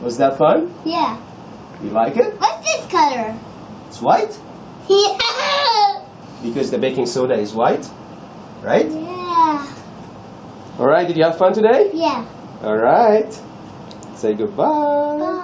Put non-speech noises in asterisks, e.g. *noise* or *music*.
Was that fun? Yeah. You like it? What's this color? It's white. *laughs* Yeah. Because the baking soda is white? right? Yeah. All right, did you have fun today? Yeah. All right. Say goodbye.